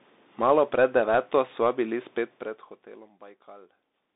Malo pred deveto sva bili spet pred hotelom Bajkal.